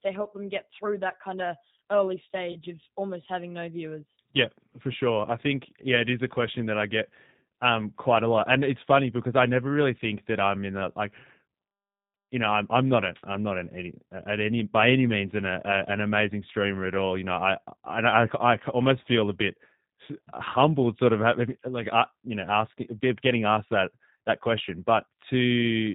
to help them get through that kind of early stage of almost having no viewers? Yeah, for sure. I think yeah, it is a question that I get um quite a lot, and it's funny because I never really think that I'm in that like. You know, I'm I'm not a, I'm not an any at any by any means an a, an amazing streamer at all. You know, I I, I, I almost feel a bit humbled, sort of like I uh, you know asking getting asked that that question. But to